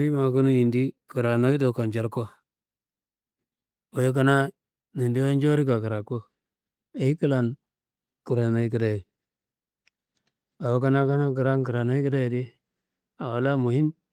ma kanaa yendi kranoyi do konjorko, wuyi kanaa nondiwa njorikia keraku: ayi klan kranoyi kedoyo? Awo kanaa klan kranoyi kereyo adi, awo la muhim